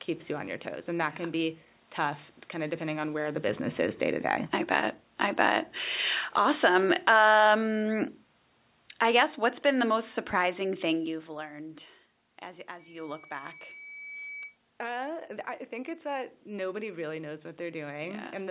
keeps you on your toes. And that can be tough, kind of depending on where the business is day to day. I bet. I bet. Awesome. Um, I guess what's been the most surprising thing you've learned as as you look back? Uh, I think it's that nobody really knows what they're doing yeah. in the